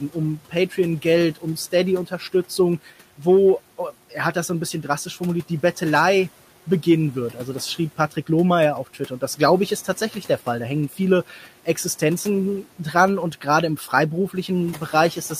um Patreon-Geld, um Steady-Unterstützung, wo, äh, er hat das ein bisschen drastisch formuliert, die Bettelei beginnen wird. Also das schrieb Patrick Lohmeier auf Twitter und das glaube ich ist tatsächlich der Fall. Da hängen viele Existenzen dran und gerade im freiberuflichen Bereich ist das